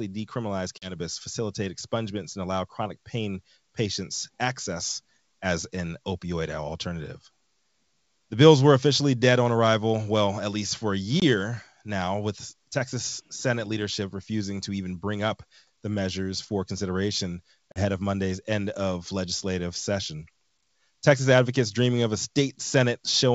decriminalize cannabis, facilitate expungements, and allow chronic pain patients access as an opioid alternative. The bills were officially dead on arrival, well, at least for a year now, with Texas Senate leadership refusing to even bring up the measures for consideration ahead of Monday's end of legislative session. Texas advocates dreaming of a state Senate showing